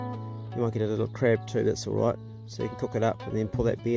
You might get a little crab too. That's all right. So you can cook it up and then pull that bed